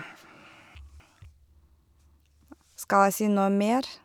Skal jeg si noe mer?